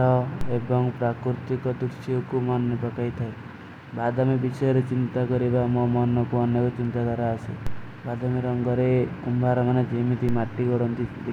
ଏପଂ ପ୍ରକୁର୍ତିକ ତୁରିଶ୍ଵକୁ ମନ ନି ପକେ ଥା। ବାଦମେ ବିଚ୍ଚାର ଚୁନ୍ତା କରେବା ମୋ ମନନ କୁଆନନ କୋ ଚୁନ୍ତା ଦରା ଆସେ ବାଦମେ ରଂଗରେ କୁଂବାରା ମନା ଜେମୀ ଦୀ ମାଟ୍ଟୀ କୋ ରୋଂତୀ